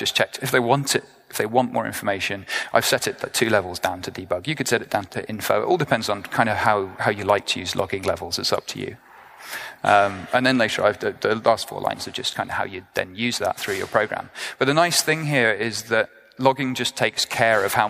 just checked if they want it if they want more information, I've set it at two levels down to debug. You could set it down to info. It all depends on kind of how, how you like to use logging levels. It's up to you. Um, and then later, I've, the, the last four lines are just kind of how you then use that through your program. But the nice thing here is that logging just takes care of how